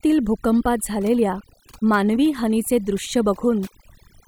भूकंपात झालेल्या मानवी हानीचे दृश्य बघून